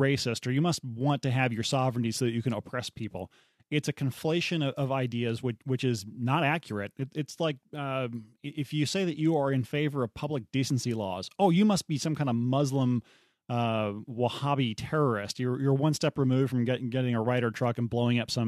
racist or you must want to have your sovereignty so that you can oppress people. It's a conflation of, of ideas which, which is not accurate. It, it's like uh, if you say that you are in favor of public decency laws, oh, you must be some kind of Muslim uh, Wahhabi terrorist. You're, you're one step removed from getting, getting a Ryder truck and blowing up